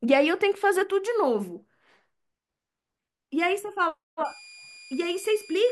E aí eu tenho que fazer tudo de novo. E aí você fala, e aí você explica